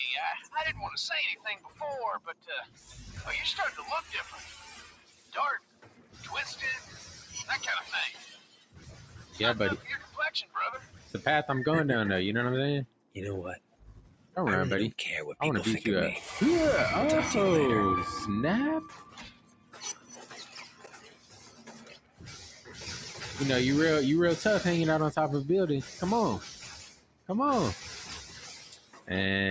I, uh, I didn't want to say anything before, but, uh, oh, you're starting to look different. Dark, twisted, that kind of thing. Yeah, buddy. It's the path I'm going down, though, you know what I'm saying? You know what? Don't worry, really buddy. Don't care what people I want to beat you up. Yeah, oh, snap. You know, you real you real tough hanging out on top of buildings. Come on. Come on. And